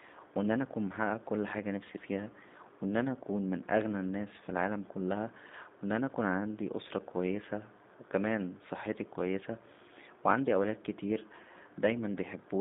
و ان انا اكون محقق كل حاجه نفسى فيها و ان انا اكون من اغنى الناس فالعالم كلها و ان انا اكون عندى اسره كويسه و كمان صحتى كويسه و عندى اولاد كتير دايما بيحبونى